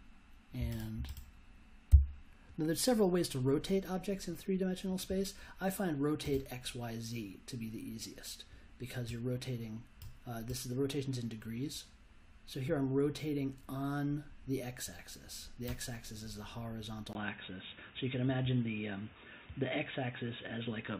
Now there's several ways to rotate objects in three-dimensional space. I find rotate x, y, z to be the easiest because you're rotating, uh, this is the rotations in degrees. So here I'm rotating on the x-axis. The x-axis is the horizontal axis. So you can imagine the, um, the x-axis as like a